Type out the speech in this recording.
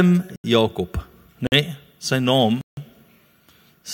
Jakob, nê? Nee, sy naam